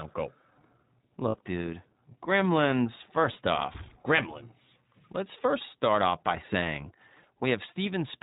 Go. Look, dude, Gremlins, first off. Gremlins. Let's first start off by saying we have Steven